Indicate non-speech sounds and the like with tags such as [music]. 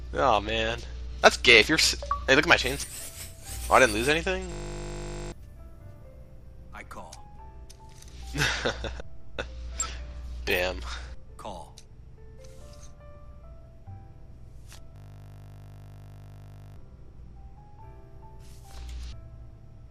Oh man, that's gay. If you're, hey, look at my chains. Oh, I didn't lose anything? I call. [laughs] Damn. Call.